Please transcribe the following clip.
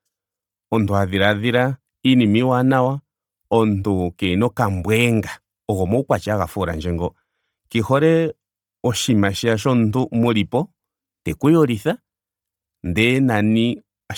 Omuntu ha dhiladhila iinima iiwanawa. omuntu keehena okambweenga. Ogo omaukwatya haga fuulandje ngo. Kandi hole oshinima shoya shomuntu muli po teku yolitha. ndele nani